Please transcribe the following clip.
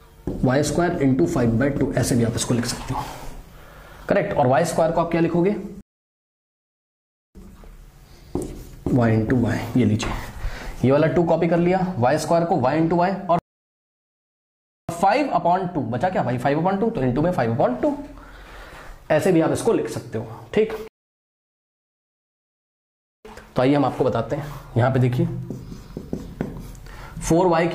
Y square into five by two ऐसे भी आप इसको लिख सकते हो करेक्ट और वाई स्क्वायर को आप क्या लिखोगे वाई इंटू वाई ये लीजिए ये वाला टू कॉपी कर लिया वाई स्क्वायर को वाई इंटू वाई और फाइव अपॉन टू बचा क्या भाई फाइव अपॉन टू तो इंटू में फाइव अपॉन टू ऐसे भी आप इसको लिख सकते हो ठीक तो आइए हम आपको बताते हैं यहां पे देखिए फोर वाई